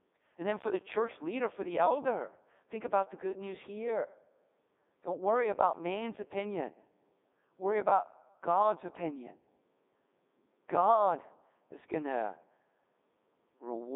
And then for the church leader, for the elder, think about the good news here. Don't worry about man's opinion, worry about God's opinion. God is going to reward